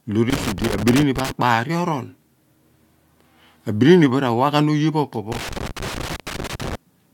loor esidi abirini pho akpari orool abirini pho rawah ghan oye pho opo pho